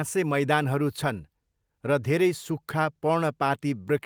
घाँसे मैदानहरू छन् र धेरै सुक्खा पर्णपाती